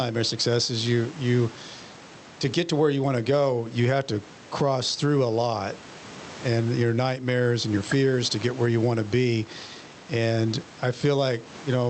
Nightmare Success is you, you, to get to where you want to go, you have to cross through a lot and your nightmares and your fears to get where you want to be. And I feel like, you know,